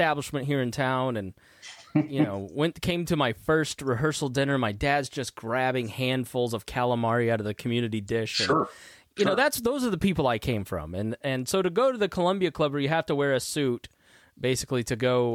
establishment here in town, and you know went came to my first rehearsal dinner. My dad's just grabbing handfuls of calamari out of the community dish. And, sure you sure. know that's those are the people I came from, and and so to go to the Columbia Club, where you have to wear a suit basically to go